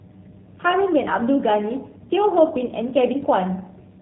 Harun Bin Abdul Ghani Teo Ho Pin and Kevin Kwan